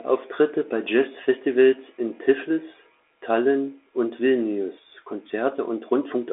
Auftritte bei Jazz-Festivals in Tiflis, Tallinn und Vilnius, Konzerte und